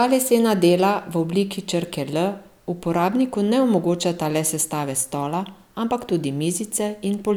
lesena dela v obliki črke L uporabniku ne omogočata le sestave stola, ampak tudi mizice in